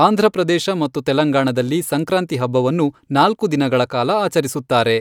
ಆಂಧ್ರಪ್ರದೇಶ ಮತ್ತು ತೆಲಂಗಾಣದಲ್ಲಿ ಸಂಕ್ರಾಂತಿ ಹಬ್ಬವನ್ನು ನಾಲ್ಕು ದಿನಗಳ ಕಾಲ ಆಚರಿಸುತ್ತಾರೆ.